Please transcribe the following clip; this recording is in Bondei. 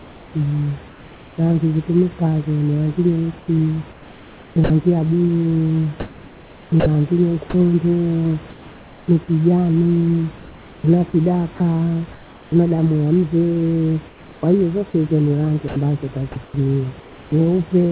rangii zetumika zea ni rangi nyeusii, ni langi ya bluu, ni langi nyekunduu, nikijani, hena kidakhaa, kuna damu ya muzee. Kwahii zote hizo ni rangi ambazo twazitumia, nyeupe.